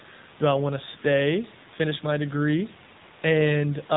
Do I want to stay, finish my degree, and